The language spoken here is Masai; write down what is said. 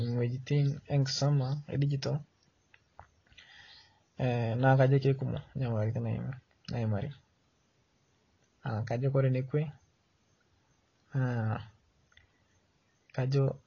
ntokin enkisoma edigital naku kajo keikumok nyamalaratin naimari, Kore nekwe kajo